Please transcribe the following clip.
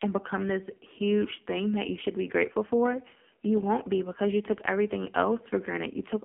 and become this huge thing that you should be grateful for, you won't be because you took everything else for granted. You took